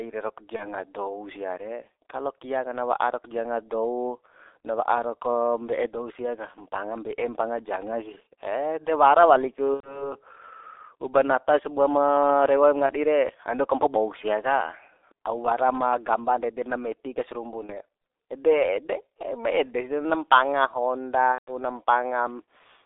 rero ku janga dou sia re kalo kia ka na wa'a rok janga dou na wa'a ro ko mbe'e dou sia ka mpanga mbe'e mpanga janga si ede wara wali ku banata sabua ma rewo aim ngadi re ando kampo bouk sia ka au wara ma gamba ede ma meti ka sarumbun de ede ede ma ede sa na mpanga honda ku na mpanga